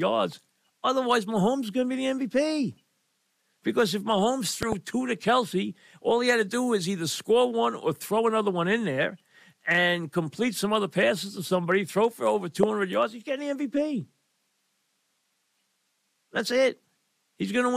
yards. Otherwise, Mahomes going to be the MVP. Because if Mahomes threw two to Kelce, all he had to do was either score one or throw another one in there and complete some other passes to somebody, throw for over 200 yards, he's getting the MVP. That's it. He's going to